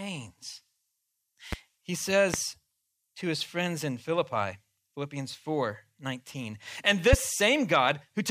chains. He says to his friends in Philippi, Philippians 4 19, and this same God who